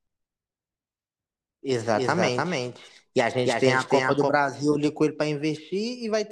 Exatamente. E a gente tem a Copa do Brasil ali com ele para investir e vai ter